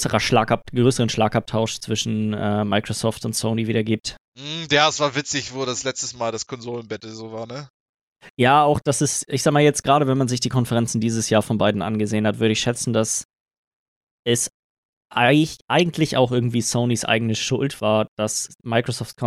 Schlagab größeren Schlagabtausch zwischen äh, Microsoft und Sony wieder gibt. Hm, ja, es war witzig, wo das letztes Mal das Konsolenbattle so war, ne? Ja, auch das ist, ich sag mal jetzt gerade, wenn man sich die Konferenzen dieses Jahr von beiden angesehen hat, würde ich schätzen, dass es eigentlich auch irgendwie Sonys eigene Schuld war, dass Microsofts